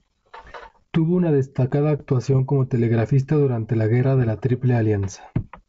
Tuvo una destacada actuación como telegrafista durante la Guerra de la Triple Alianza.